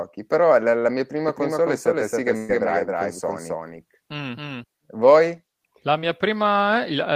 giochi, però la, la, mia prima console è stata il Sega Mega Drive con Sonic. Mm. Voi? La mia prima è il, eh,